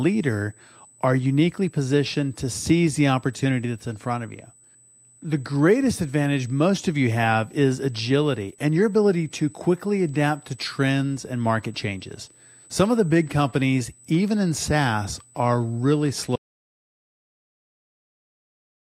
leader, are uniquely positioned to seize the opportunity that's in front of you. The greatest advantage most of you have is agility and your ability to quickly adapt to trends and market changes. Some of the big companies, even in SaaS, are really slow